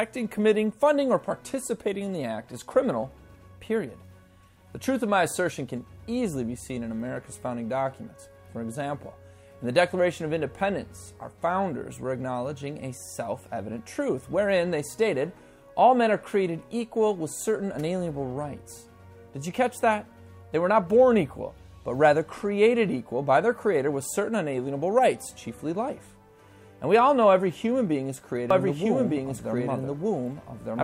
protecting, committing, funding, or participating in the act is criminal, period. The truth of my assertion can easily be seen in America's founding documents. For example, in the Declaration of Independence, our founders were acknowledging a self evident truth, wherein they stated all men are created equal with certain unalienable rights. Did you catch that? They were not born equal, but rather created equal by their Creator with certain unalienable rights, chiefly life. And we all know every human being is created in the womb of their mother.